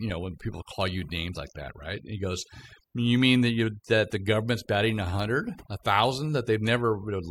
you know, when people call you names like that, right? And he goes, you mean that you that the government's batting a hundred, a thousand, that they've never lied